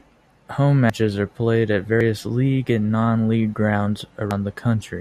Home matches are played at various League and non-league grounds around the country.